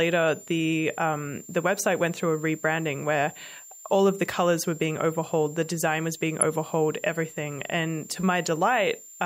later, the um, the website went through a rebranding where all of the colors were being overhauled, the design was being overhauled, everything. And to my delight,